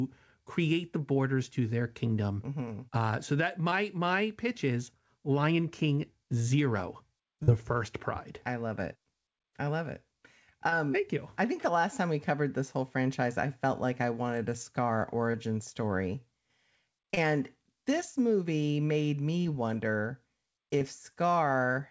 create the borders to their kingdom. Mm-hmm. Uh, so that my my pitch is Lion King Zero, the first Pride. I love it. I love it. Um, Thank you. I think the last time we covered this whole franchise, I felt like I wanted a Scar origin story, and this movie made me wonder if Scar